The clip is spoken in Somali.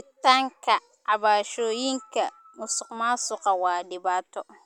Jiritaanka cabashooyinka musuqmaasuqa waa dhibaato.